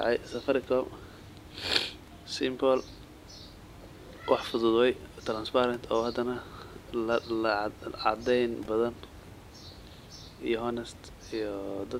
safaricom simple wax fudud transparent wax caad iyo honest dad